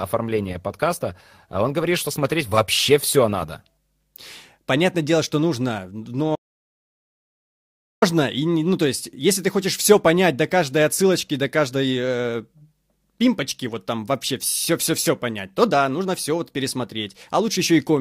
оформление подкаста. А он говорит, что смотреть вообще все надо. Понятное дело, что нужно, но можно и не, ну то есть, если ты хочешь все понять до каждой отсылочки, до каждой э, пимпочки, вот там вообще все все все понять, то да, нужно все вот пересмотреть, а лучше еще и